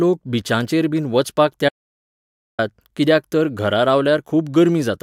लोक बिचांचेरबीन वचपाक त्या कित्याक तर घरा रावल्यार खूब गर्मी जाता.